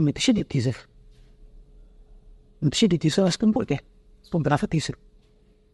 motašedid tigisig. Motašedid tigisoo askuu bur gali bur dinare tigisig